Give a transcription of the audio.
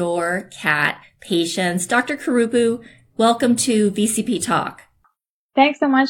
your cat patients. Dr. Karupu, welcome to VCP Talk. Thanks so much,